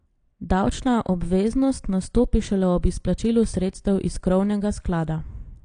Davčna obveznost nastopi šele ob izplačilu sredstev iz krovnega sklada.